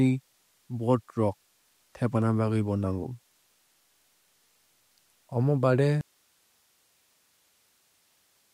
ni board rok thepana bagwui bo nango. Omo baade